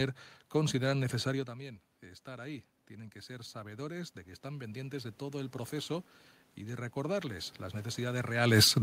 consideran necesario también estar ahí tienen que ser sabedores de que están pendientes de todo el proceso y de recordarles las necesidades reales